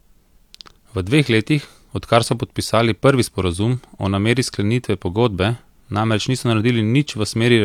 V dveh letih, odkar so podpisali prvi sporazum o nameri sklenitve pogodbe namreč niso naredili nič v smeri